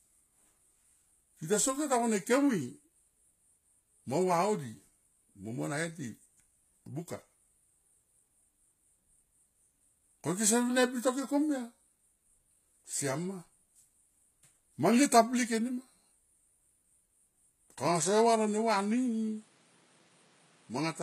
Tita soke tamun e ke mui, muau de mo mo nae di buka. Kote sem ni pi toke komia, siam ma mani ta blik enima ko anga si va lo ne va nini manga ta